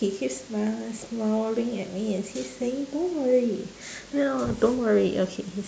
he keep smil~ smiling at me and he's saying don't worry ya don't worry okay he